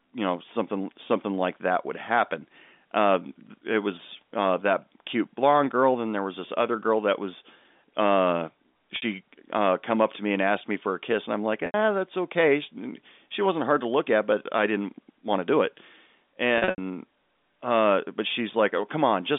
you know something something like that would happen. Uh, it was uh, that cute blonde girl. Then there was this other girl that was uh, she uh, come up to me and asked me for a kiss, and I'm like, ah, that's okay. She, she wasn't hard to look at, but I didn't want to do it. And uh, but she's like, oh, come on, just